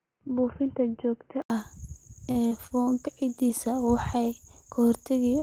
Buufinta joogtada ah ee fungicides waxay ka hortagtaa